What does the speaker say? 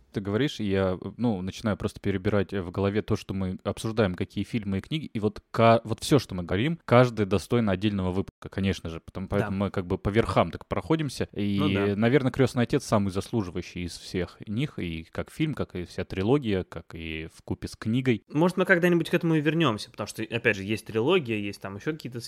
Ты говоришь, я ну, начинаю просто перебирать в голове то, что мы обсуждаем, какие фильмы и книги, и вот, ка- вот все, что мы говорим, каждый достойно отдельного выпуска выпуска, конечно же, потому, поэтому да. мы как бы по верхам так проходимся. И, ну, да. наверное, «Крестный отец» самый заслуживающий из всех них, и как фильм, как и вся трилогия, как и в купе с книгой. Может, мы когда-нибудь к этому и вернемся, потому что, опять же, есть трилогия, есть там еще какие-то